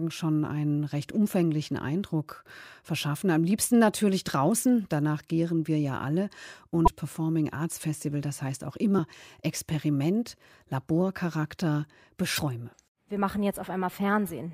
schon einen recht umfänglichen Eindruck verschaffen. Am liebsten natürlich draußen, danach gären wir ja alle. Und Performing Arts Festival, das heißt auch immer Experiment, Laborcharakter, Räume. Wir machen jetzt auf einmal Fernsehen.